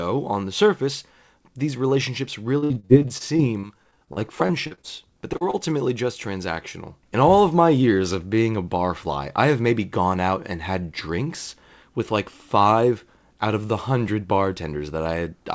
so, on the surface, these relationships really did seem like friendships, but they were ultimately just transactional. In all of my years of being a barfly, I have maybe gone out and had drinks with like five out of the hundred bartenders that I, had,